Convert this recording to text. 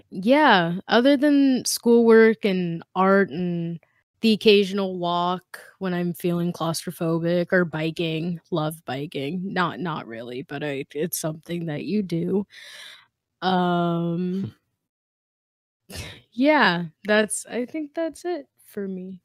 yeah, other than schoolwork and art and the occasional walk when I'm feeling claustrophobic or biking, love biking. Not not really, but I it's something that you do. Um hmm. yeah, that's I think that's it for me.